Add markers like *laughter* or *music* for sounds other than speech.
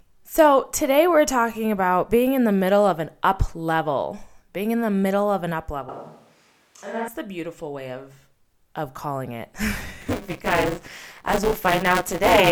So, today we're talking about being in the middle of an up level, being in the middle of an up level. And that's the beautiful way of of calling it *laughs* because as we'll find out today,